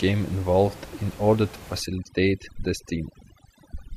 involved in order to facilitate the sting.